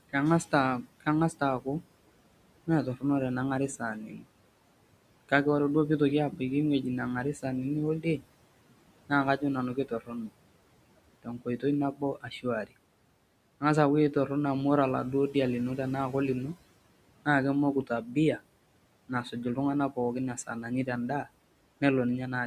Kengas taaku metoronok tenengari saanini kaka ore pee ebaiki eweji negari saanini oldieni naa kajo nanu kitoronok tenkoitoi nabo ashu are ,kengas aaku toronok amu ore oladuo dia tena kolino naa kemoku tabia nasuj iltunganak pookin teneeku kenyita endaa nelo ninye